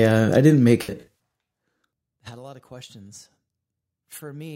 uh, I didn't make it. Had a lot of questions. For me,